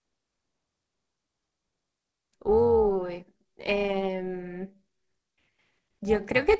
Uy, em, yo creo que